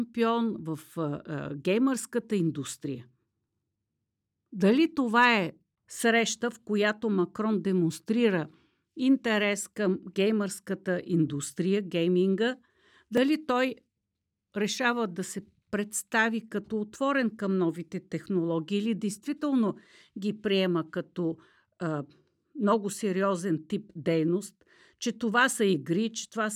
шампион в а, а, геймърската индустрия. Дали това е среща, в която Макрон демонстрира интерес към геймърската индустрия, гейминга, дали той решава да се представи като отворен към новите технологии или действително ги приема като а, много сериозен тип дейност, че това са игри, че това